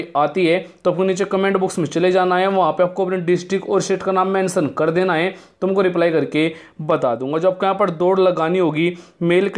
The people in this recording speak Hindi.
आती है तो आपको नीचे कमेंट बॉक्स में चले जाना है वहाँ पे आपको अपने डिस्ट्रिक्ट और स्टेट का नाम मेंशन कर देना है तुमको तो रिप्लाई करके बता दूंगा जो आपको यहाँ पर दौड़ लगानी होगी मेल